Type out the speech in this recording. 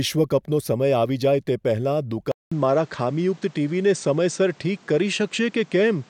વિશ્વ કપનો સમય આવી જાય તે પહેલાં દુકાન મારા ખામીયુક્ત ટીવીને સમયસર ઠીક કરી શકશે કે કેમ,